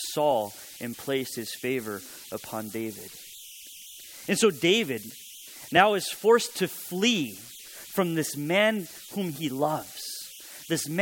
Saul and placed his favor upon David. And so David now is forced to flee from this man whom he loves this